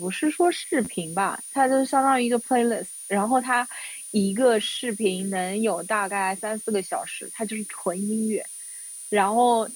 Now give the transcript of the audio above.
不是说视频吧，它就相当于一个 playlist，然后它一个视频能有大概三四个小时，它就是纯音乐。然后